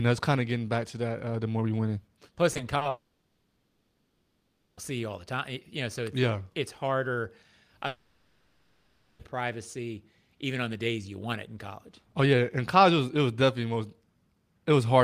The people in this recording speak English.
that's kind of getting back to that. Uh, the more we winning. Plus, in college, see you all the time. You know, so it's, yeah. it's harder. I privacy even on the days you want it in college. Oh yeah, in college it was, it was definitely most it was harder